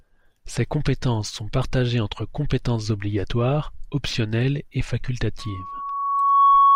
Ses compétences sont partagées entre compétences obligatoires, optionnelles et facultatives.